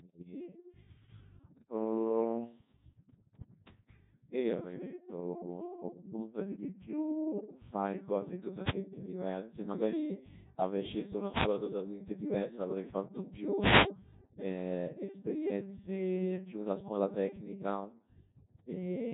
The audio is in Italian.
quindi... oh, E io avrei detto buttati di più, fai cose totalmente diverse, magari avrei scelto una scuola totalmente diversa, avrei fatto più eh, esperienze, più una scuola tecnica,